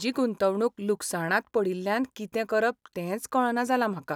गुंतवणूक लुकसाणांत पडिल्ल्यान कितें करप तेंच कळना जालां म्हाका.